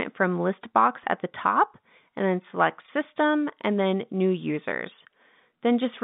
from List box at the top, and then select System and then New Users. Then just